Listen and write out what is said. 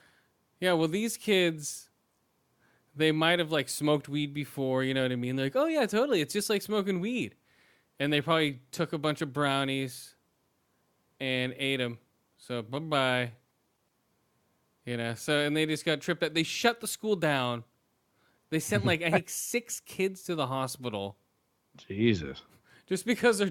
Yeah, well, these kids, they might have like smoked weed before, you know what I mean? They're like, oh yeah, totally. It's just like smoking weed and they probably took a bunch of brownies and ate them. So bye bye. You know, so and they just got tripped up. They shut the school down. They sent like I think six kids to the hospital. Jesus. Just because they're